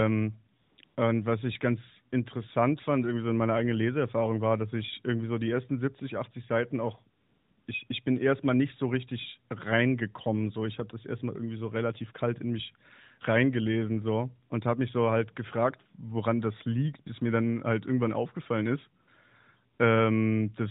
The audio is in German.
Ähm, und was ich ganz interessant fand, irgendwie so in meiner eigenen Leseerfahrung war, dass ich irgendwie so die ersten 70, 80 Seiten auch, ich, ich bin erstmal nicht so richtig reingekommen. So. Ich habe das erstmal irgendwie so relativ kalt in mich reingelesen so und habe mich so halt gefragt, woran das liegt, bis mir dann halt irgendwann aufgefallen ist, ähm,